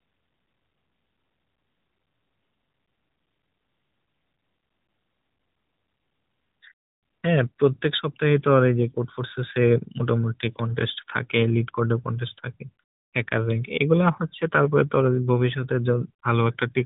হ্যাঁ প্রত্যেক সপ্তাহে তো আর এই যে কোড ফোর্সেসে মোটামুটি কন্টেস্ট থাকে লিড কোডের কন্টেস্ট থাকে হ্যাকার র্যাঙ্ক এগুলা হচ্ছে তারপরে তো আর ভবিষ্যতে জ- ভালো একটা টেক